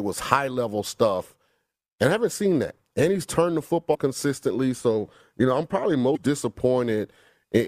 was high level stuff. And I haven't seen that. And he's turned the football consistently. So, you know, I'm probably most disappointed in,